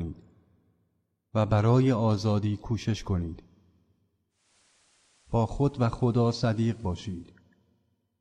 و برای آزادی کوشش کنید با خود و خدا صدیق باشید